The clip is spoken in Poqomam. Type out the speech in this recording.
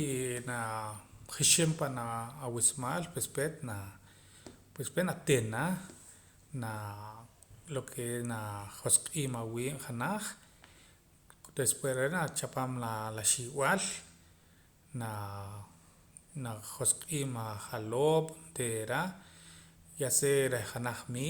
rii naa jixim panaa awismaal pues peet naa pues peet natina naa lo ke es naa josq'iim awiib' janaj después reh re' nachapam la xi'b'al naa naajosq'iim ajaloom onteera ya sea reh janaj